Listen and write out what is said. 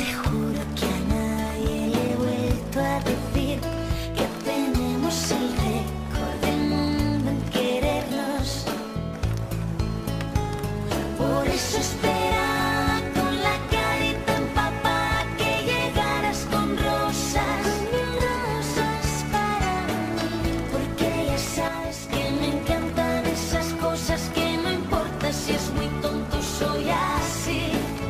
te juro que a nadie le he vuelto a decir que tenemos el récord del mundo en querernos. tonto.